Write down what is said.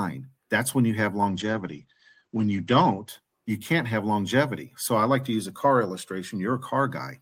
That's when you have longevity. When you don't, you can't have longevity. So I like to use a car illustration. You're a car guy.